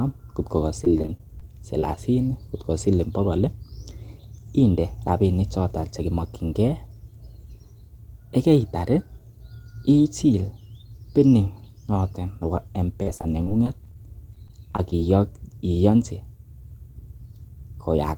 salasini, kotko siling bogol inde rabinik choto che kimokinge ye keitar ichil PIN notet nebo M-Pesa neng'ung'et ak iyonchi